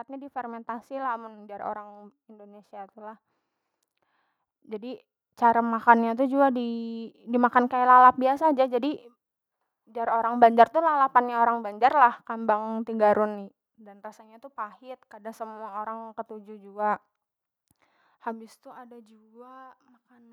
nya di fermentasi lah amun jar orang indonesia tu lah, jadi cara makannya tu jua di- dimakan kaya lalap biasa ja jadi jar orang banjar tu lalapannya orang banjar lah kambang tigarun ni dan rasanya tu pahit kada semua orang ketuju jua. Habis tu ada jua makanan